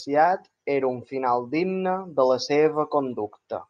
desgraciat era un final digne de la seua conducta.